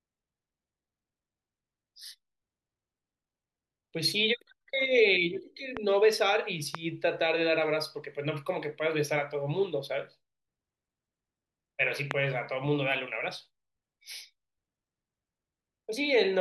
pues sí, yo creo que, yo creo que no besar y sí tratar de dar abrazos, porque pues no es como que puedas besar a todo mundo, ¿sabes? Pero sí puedes a todo mundo darle un abrazo. Pues sí, el